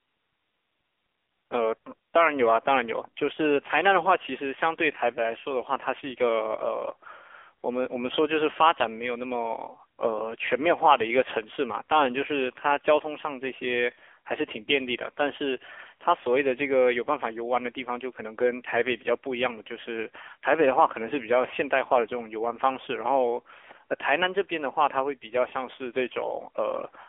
呃，当然有啊，当然有。就是台南的话，其实相对台北来说的话，它是一个呃，我们我们说就是发展没有那么呃全面化的一个城市嘛。当然，就是它交通上这些还是挺便利的，但是它所谓的这个有办法游玩的地方，就可能跟台北比较不一样的，就是台北的话可能是比较现代化的这种游玩方式，然后呃台南这边的话，它会比较像是这种呃